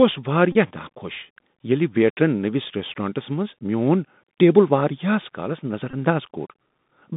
گوس واریاہ ناخوش ییٚلہ ویٹرن نوِس ریسٹرانٹس منٛز میون ٹیبل واریاہس کالس نظر انداز کوٚر۔